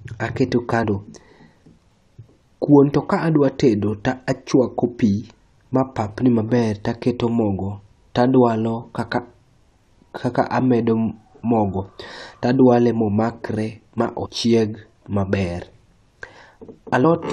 aketo kando. Kuon to ka adwa tedo to achwako pi ma papni maber taketo mogo tadwalo kaka amedo mogo tadwale momakre ma ochieg maber. Alot